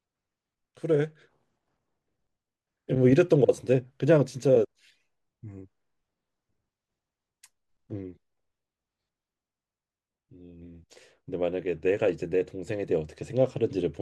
그래 뭐 이랬던 것 같은데 그냥 진짜 음, 음, 음. 근데 만약에 내가 이제 내 동생에 대해 어떻게 생각하는지를